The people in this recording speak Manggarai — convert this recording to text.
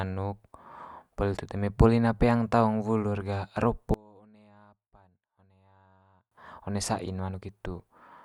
manuk, poli itu eme poli na peang taung wulu'r ga ropo one apa'n one one sai'n manuk hitu.